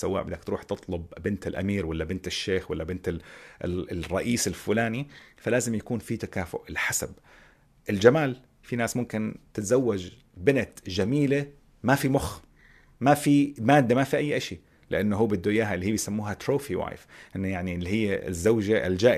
السواق بدك تروح تطلب بنت الامير ولا بنت الشيخ ولا بنت الرئيس الفلاني فلازم يكون في تكافؤ الحسب الجمال في ناس ممكن تتزوج بنت جميله ما في مخ ما في ماده ما في اي شيء لانه هو بده اياها اللي هي بيسموها تروفي وايف انه يعني اللي هي الزوجه الجائزه